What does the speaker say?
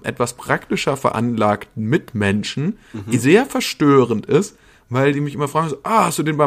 etwas praktischer veranlagten Mitmenschen mhm. sehr verstörend ist, weil die mich immer fragen, so, ah, hast du den beim